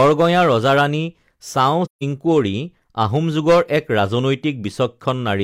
গড় গঞা ৰজা ৰানী চাও চিংকুৱৰী আহোম যুগৰ এক ৰাজনৈতিক বিচক্ষণ নাৰী